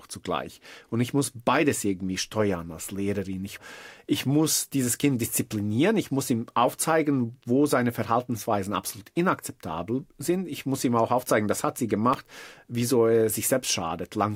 zugleich. Und ich muss beides irgendwie steuern als Lehrerin. Ich, ich muss dieses Kind disziplinieren, ich muss ihm aufzeigen, wo seine Verhaltensweisen absolut inakzeptabel sind. Ich muss ihm auch aufzeigen, das hat sie gemacht, wieso er sich selbst schadet,